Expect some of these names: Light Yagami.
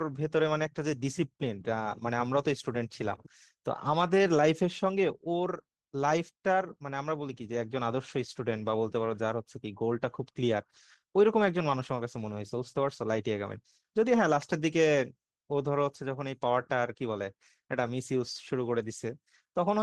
ভেতরে মানে একটা যে ডিসিপ্লিন মানে আমরা তো স্টুডেন্ট ছিলাম তো আমাদের লাইফের সঙ্গে ওর লাইফটার মানে আমরা বলি কি যে একজন আদর্শ স্টুডেন্ট বা বলতে পারো যার হচ্ছে কি গোলটা খুব ক্লিয়ার ওইরকম একজন মানুষ আমার কাছে মনে হয়েছে বুঝতে পারছো লাইটি এগামেন যদি হ্যাঁ লাস্টের দিকে ও ধরো হচ্ছে যখন এই পাওয়ারটা আর কি বলে এটা মিস ইউজ শুরু করে দিছে তখন